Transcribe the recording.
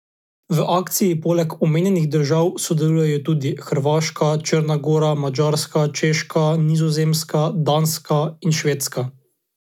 V akciji poleg omenjenih držav sodelujejo tudi Hrvaška, Črna gora, Madžarska, Češka, Nizozemska, Danska in Švedska.